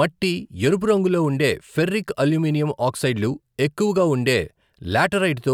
మట్టి ఎరుపు రంగులో ఉండే ఫెర్రిక్ అల్యూమినియం ఆక్సైడ్లు ఎక్కువగా ఉండే లాటరైట్తో